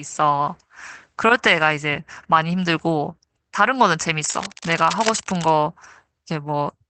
있어. 그럴 때가 이제 많이 힘들고 다른 거는 재밌어. 내가 하고 싶은 거 이게 뭐